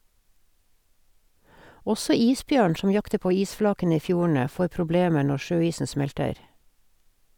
Også isbjørn som jakter på isflakene i fjordene får problemer når sjøisen smelter.